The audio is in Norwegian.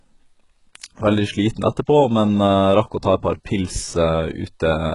Veldig sliten etterpå, men jeg rakk å ta et par pils ute